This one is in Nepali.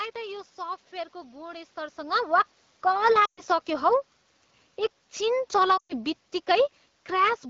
त यो सफ्टवेयरको गुणस्तरसँग वाक्क लागिसक्यो हौ। एकछिन चलाउने बित्तिकै क्र्यास